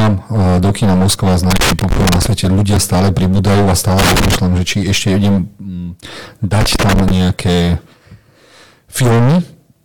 nám e, do kína Moskva s najlepším popcornom na svete ľudia stále pribúdajú a stále rozmýšľam, že či ešte idem mm, dať tam nejaké filmy